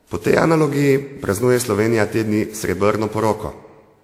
Po tej analogiji, praznuje Slovenija te dni srebrno poroko!